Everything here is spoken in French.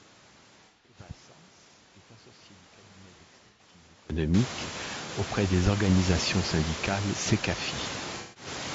Éva Sas est associée du cabinet d'expertise économique auprès des organisations syndicales Secafi.